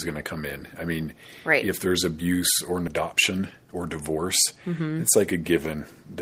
is going to come in i mean right. if there's abuse or adoption or divorce, mm-hmm. it's like a given